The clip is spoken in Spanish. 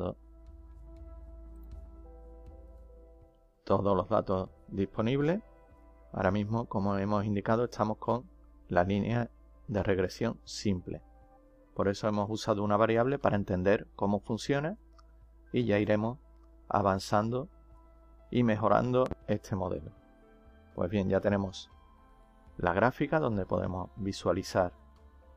todos los datos disponibles. Ahora mismo, como hemos indicado, estamos con la línea de regresión simple. Por eso hemos usado una variable para entender cómo funciona y ya iremos avanzando y mejorando este modelo. Pues bien, ya tenemos la gráfica donde podemos visualizar